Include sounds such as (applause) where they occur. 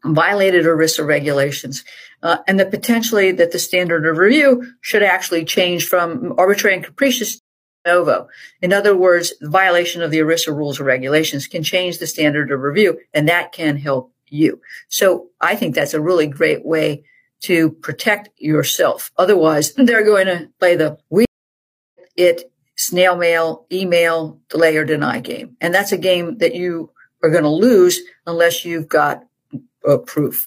violated ERISA regulations, uh, and that potentially that the standard of review should actually change from arbitrary and capricious novo. In other words, violation of the ERISA rules or regulations can change the standard of review, and that can help you. So I think that's a really great way to protect yourself. Otherwise, (laughs) they're going to play the we it snail mail, email, delay or deny game. And that's a game that you are going to lose unless you've got uh, proof.